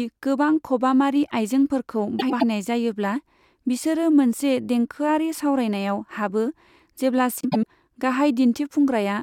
गोबां खबामारि आइजेंफोरखौ बाहायनाय जायोब्ला, बिसोरो मोनसे देंखोआरि सावरायनाययाव हाबो जेब्लासिम गाहाय दिनथिफुंग्राया